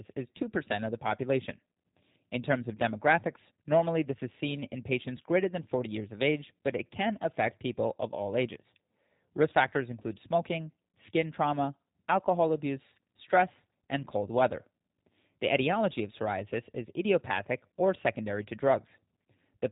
is 2% of the population. In terms of demographics, normally this is seen in patients greater than 40 years of age, but it can affect people of all ages. Risk factors include smoking, skin trauma, alcohol abuse, stress, and cold weather. The etiology of psoriasis is idiopathic or secondary to drugs. The